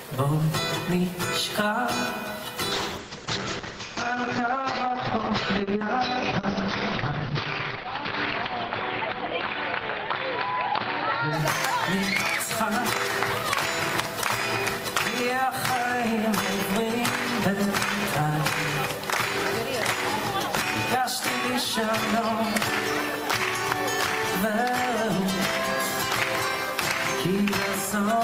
בוא נשכח על קו החוף ליד המים. ונצחק כי החיים עוברים בינתיים. הרגשתי שלום